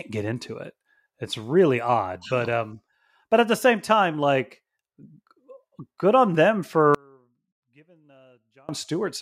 get into it. It's really odd, but um, but at the same time, like, good on them for giving uh, John Stewart